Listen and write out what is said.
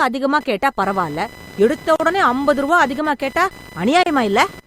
அதிகமா கேட்டா பரவால்ல, எடுத்த உடனே அம்பது ரூவா அதிகமா கேட்டா அநியாயமா இல்ல?